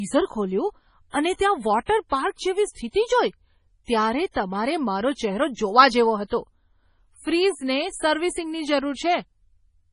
Freezer ખોલ્યું અને ત્યાં વોટર પાર્ક જેવી સ્થિતિ જોઈ ત્યારે તમારે મારો ચહેરો જોવા જેવો હતો. ફ્રીજને સર્વિસિંગની જરૂર છે.